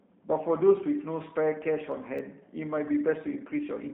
but for those with no spare cash on hand it might be best to increase your income